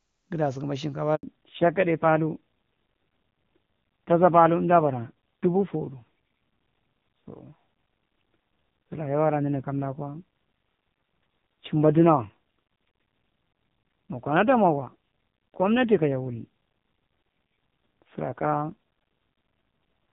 guda sukumba shinkafar shaakadae haalthu nthasa palthu emdaa bura dubu footdu soo rayuwa’ra ninigi kamdaa’kwa chimba dunowa. Makana tamwa’kwa gomati kaya wul sura kaa